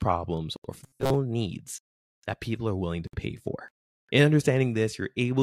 problems or fulfill needs that people are willing to pay for? In understanding this, you're able